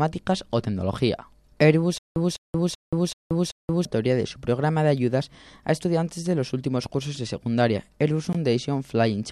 matemáticas o tecnología. Airbus convocatoria de su programa de ayudas a estudiantes de los últimos cursos de secundaria, Airbus Foundation Flying